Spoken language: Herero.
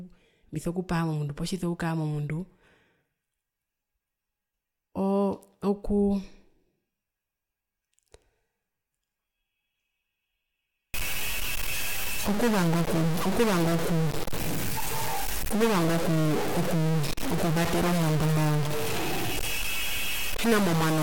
mbiso kupaha momundu oo okuu okuvanga oku okuvanga oku okuu okuu okuvatera omundu motjina momwano